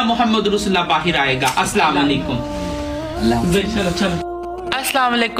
मोहम्मद रसुल्ला बाहर आएगा अस्सलाम वालेकुम अच्छा। अस्सलाम वालेकुम